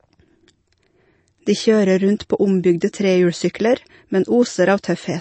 De kjører rundt på ombygde trehjulssykler, men oser av tøffhet.